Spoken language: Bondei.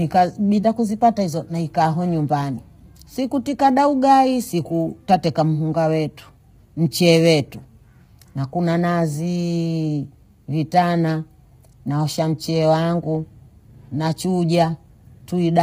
Nikazimida kuzipata hizo na hikaho nyumbani. Siku tika dawgai, siku tateka mhunga wetu, mchie wetu. Na kuna naziii vitana, na osha mchie wangu, na chuja,